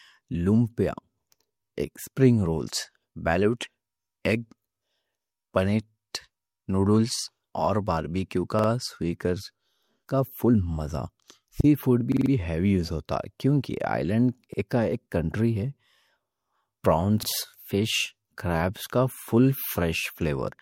لُمپیا ایک سپرنگ رولز، بیلوٹ ایگ، پانسِت نوڈلز اور بار بی کیو کے سکیورز کا فُل مزہ۔ سی فوڈ بھی ہیوج ہوتا کیونکہ آئی لینڈ کنٹری ہے، پراؤنز، فِش، کرابز کا فُل فریش فلیور۔